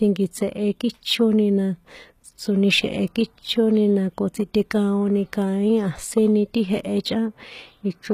tsjinkiṭsehe kíchoni na, tsonixje̱he kíchoni nako tsitekaoni kaín a̱séni ti jehe chꞌán ichro